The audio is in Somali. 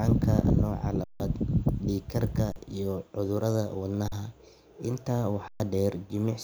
macaanka nooca labaad, dhiig karka iyo cudurrada wadnaha. Intaa waxaa dheer, jimicsigu